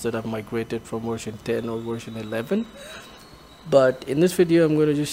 that I've migrated from version 10 or version 11. But in this video, I'm going to just